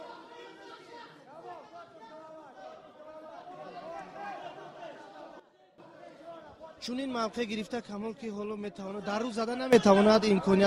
این موقع گرفته کمال که حالا میتواند در روز زده نمیتواند امکانیت